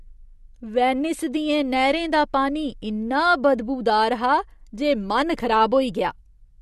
Venice दियें नैह्रें दा पानी इन्ना बदबूदार हा जे मन खराब होई गेआ।